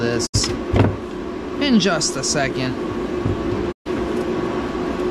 this in just a second.